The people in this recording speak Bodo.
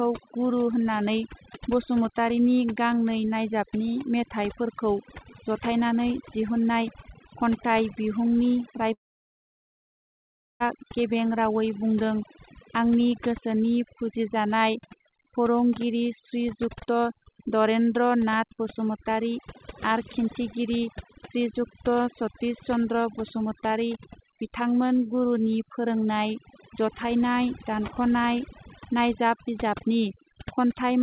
गुरू होननानै बसुमतारीनि गांनै नायजाबनि मेथाय फोरखौ जथायनानै दिहुननाय खन्थाई बिहुंनि गेबें रावै बुंदों आंनि गोसोनि फुजिजानाय फवरवंगिरिश्रीयुक्त दरेंन्द्र नाथ बसुमतारी आरखिन्थिगिरि श्रीयुक्त सतीष चन्द्र बसुमतारी बिथांमोन गुरूनि फोरोंनाय जथायनाय दानख नाय नायजाब बिजाबनि खन्थाइ